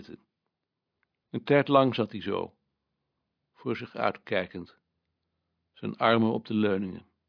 zitten. Een tijd lang zat hij zo, voor zich uitkijkend, zijn armen op de leuningen.